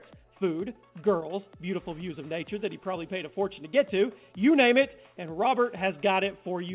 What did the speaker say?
food, girls, beautiful views of nature that he probably paid a fortune to get to, you name it, and Robert has got it for you